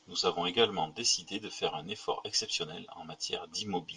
nous avons également décidé de faire un effort exceptionnel en matière d’immobilier.